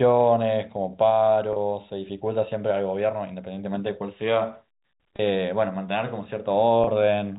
manifestaciones, como paros, se dificulta siempre al gobierno, independientemente de cuál sea, eh, bueno, mantener como cierto orden,